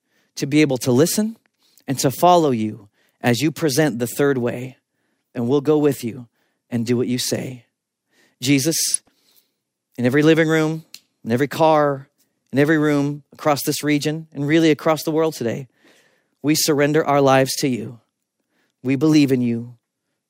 to be able to listen and to follow you as you present the third way. And we'll go with you and do what you say. Jesus, in every living room, in every car, in every room across this region, and really across the world today. We surrender our lives to you. We believe in you.